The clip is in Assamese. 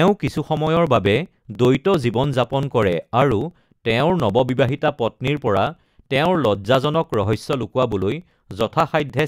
তেওঁ কিছু সময়ৰ বাবে দ্বৈত জীৱন যাপন কৰে আৰু তেওঁৰ নৱবিবাহিতা পত্নীৰ পৰা তেওঁৰ লজ্জাজনক ৰহস্য লুকুৱাবলৈ যথাসাধ্যে